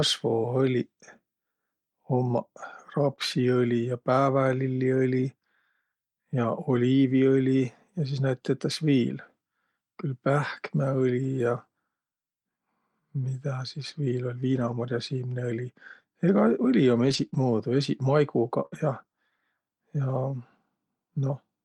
Kasvoõliq ummaq rapsiõli ja päävälilliõli ja oliiviõli, ja sis näid tetäs viil: pähkmäõli ja midä sis viil, viinamar'asiimneõli. Egä õli um esiqmuudu, esiq maigugaq ja. Ja noh nii